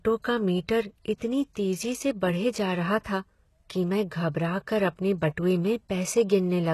का मीटर इतनी तेजी से बढ़े जा रहा था कि मैं घबरा कर अपने बटुए में पैसे गिनने